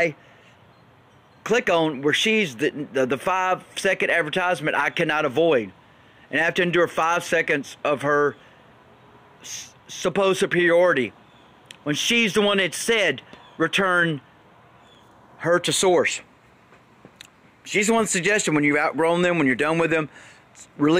click on where she's the, the, the five second advertisement i cannot avoid and I have to endure five seconds of her supposed superiority when she's the one that said, return her to source. She's the one suggesting when you've outgrown them, when you're done with them, release